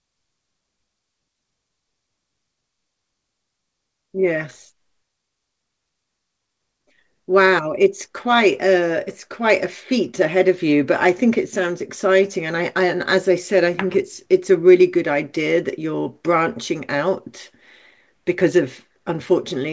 Yes. Wow, it's quite a it's quite a feat ahead of you, but I think it sounds exciting. And I, I and as I said, I think it's it's a really good idea that you're branching out because of unfortunately